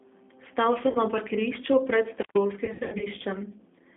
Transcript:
Stal sem na parkirišču pred trgovskim središčem.